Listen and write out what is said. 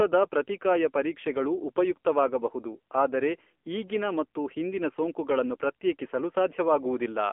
ಪ್ರತಿಕಾಯ ಪರೀಕ್ಷೆಗಳು ಉಪಯುಕ್ತವಾಗಬಹುದು, ಆದರೆ ಈಗಿನ ಮತ್ತು ಹಿಂದಿನ ಸೋಂಕುಗಳನ್ನು ಪ್ರತ್ಯೇಕಿಸಲು ಸಾಧ್ಯವಾಗುವುದಿಲ್ಲ.